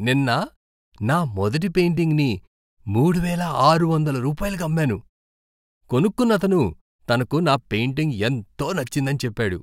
నిన్న నా మొదటి పెయింటింగ్ని మూడు వేల ఆరువందల రూపాయిలకి అమ్మాను. కొనుక్కున్నతను తనకు నా పెయింటింగ్ ఎంతో నచ్చిందని చెప్పాడు!